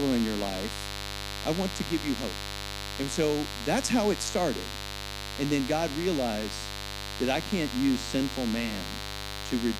in your life, I want to give you hope. And so that's how it started. And then God realized that I can't use sinful man to